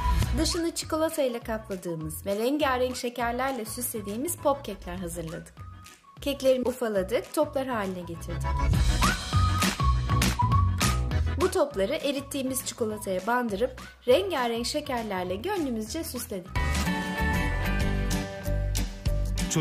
Dışını çikolata ile kapladığımız ve rengarenk şekerlerle süslediğimiz pop kekler hazırladık. Keklerimizi ufaladık, toplar haline getirdik. Bu topları erittiğimiz çikolataya bandırıp rengarenk şekerlerle gönlümüzce süsledik.